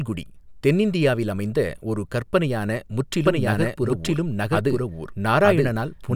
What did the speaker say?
மால்குடி தென்னிந்தியாவில் அமைந்த ஒரு கற்பனையான, முற்றிலும் நகர்ப்புற ஊர், அது நாராயணனால்